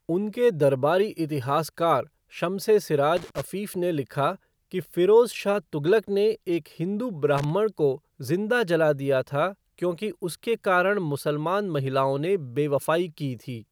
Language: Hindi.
उनके दरबारी इतिहासकार शम्स ए सिराज अफ़ीफ़ ने लिखा कि फ़िरोज़ शाह तुगलक ने एक हिंदू ब्राह्मण को जिंदा जला दिया था क्योंकि उसके कारण मुसलमान महिलाओं ने बेवफ़ाई की थी।